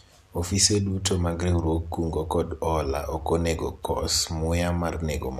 ofise duto mag riwruog kungo kod hola ok ongeo kos muya mar nego